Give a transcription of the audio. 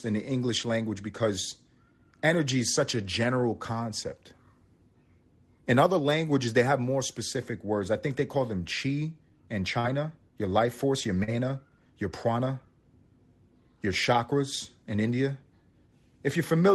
in the English language because energy is such a general concept. In other languages, they have more specific words. I think they call them chi and china, your life force, your mana, your prana, your chakras in India. If you're familiar